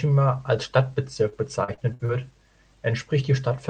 Toshima als Stadtbezirk bezeichnet wird, entspricht die